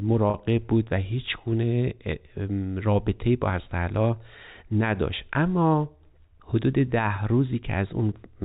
مراقب بود و هیچ گونه رابطه با هستحلا نداشت اما حدود ده روزی که از اون